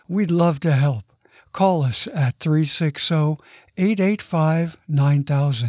we'd love to help. Call us at 360 885 9000.